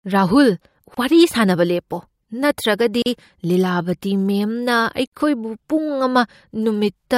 ꯔꯥꯍꯨꯜ! ꯋꯥꯔꯤ ꯁꯥꯅꯕ ꯂꯦꯞꯄꯣ, ꯅꯠꯇ꯭ꯔꯒꯗꯤ ꯂꯤꯂꯥꯕꯇꯤ ꯃꯦꯝꯅ ꯑꯩꯈꯣꯏꯕꯨ ꯄꯨꯡ ꯑꯃ ꯅꯨꯃꯤꯠꯇ